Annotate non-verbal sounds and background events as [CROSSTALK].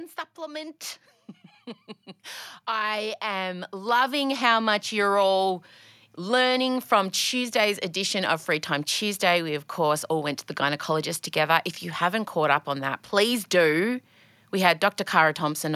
supplement. [LAUGHS] I am loving how much you're all learning from Tuesday's edition of Free Time Tuesday. We, of course, all went to the gynecologist together. If you haven't caught up on that, please do. We had Dr. Kara Thompson